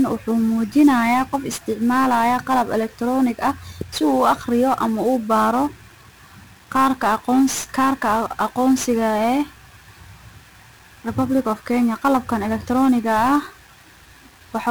wuxumujinaya, gof isticmalo qalab electronic si u uagriyo ama uu baaro qaarka aqonsika eh, republic of kenya , qalabkan electronic wuxu